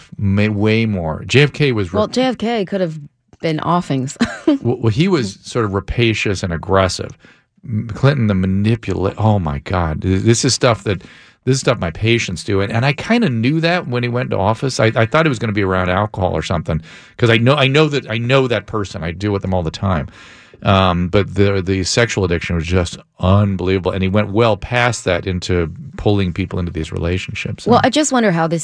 may, way more. JFK was re- well. JFK could have been offing. well, well, he was sort of rapacious and aggressive. Clinton, the manipulate. Oh my God, this is stuff that this is stuff my patients do. And, and I kind of knew that when he went into office. I, I thought it was going to be around alcohol or something because I know I know that I know that person. I deal with them all the time. Um, but the the sexual addiction was just unbelievable, and he went well past that into pulling people into these relationships. Well, I just wonder how this